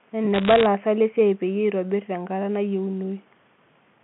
Eneba ilasak lesiai peyiey eitobiri tenkata nayieunoi.